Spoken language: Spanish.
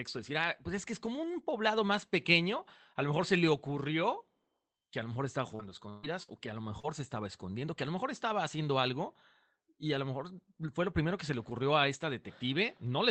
de decir, ah, pues es que es como un poblado más pequeño, a lo mejor se le ocurrió que a lo mejor estaba jugando a escondidas o que a lo mejor se estaba escondiendo, que a lo mejor estaba haciendo algo y a lo mejor fue lo primero que se le ocurrió a esta detective, no le